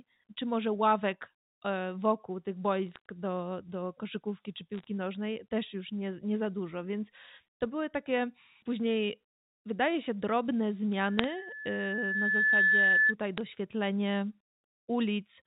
czy może ławek E, wokół tych boisk do, do koszykówki czy piłki nożnej też już nie, nie za dużo, więc to były takie później wydaje się drobne zmiany e, na zasadzie tutaj doświetlenie ulic,